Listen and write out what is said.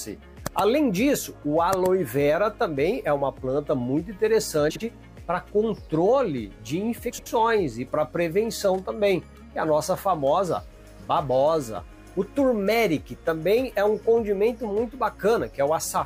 Além disso, o aloe vera também é uma planta muito interessante para controle de infecções e para prevenção também, é a nossa famosa babosa, o turmeric também é um condimento muito bacana, que é o